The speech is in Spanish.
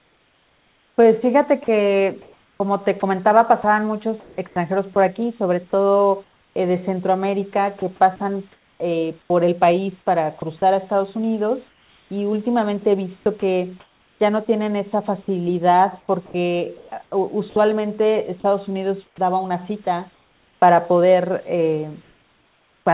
Pues fíjate que, como te comentaba, pasaban muchos extranjeros por aquí, sobre todo eh, de Centroamérica, que pasan eh, por el país para cruzar a Estados Unidos. Y últimamente he visto que ya no tienen esa facilidad porque ah, u- usualmente Estados Unidos daba una cita para poder eh,